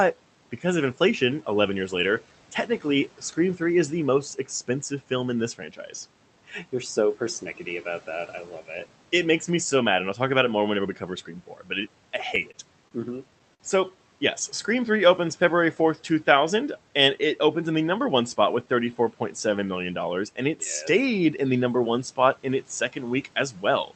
but because of inflation 11 years later, technically Scream 3 is the most expensive film in this franchise. You're so persnickety about that. I love it. It makes me so mad, and I'll talk about it more whenever we cover Scream 4, but it, I hate it. Mm-hmm. So, Yes, Scream 3 opens February 4th, 2000, and it opens in the number one spot with $34.7 million, and it yeah. stayed in the number one spot in its second week as well.